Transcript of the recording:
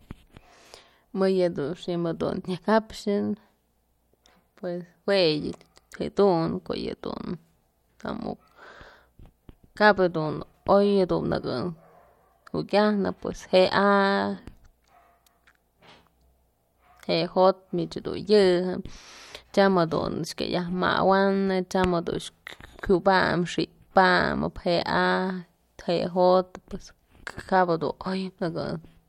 Mëyë dun xim jedun nyakapxën pue jue yëdun ko'o yë të muk, kap jedun oy dun nëkë jukyajnëp pues je'e a'a je'e jo'ot mich dun yëjën tyam jedun kya yaj mawa'anë tyam jedun kyubam xi'ipamëm je'e a'a je'e jo'ot pues kap dun oy nëkë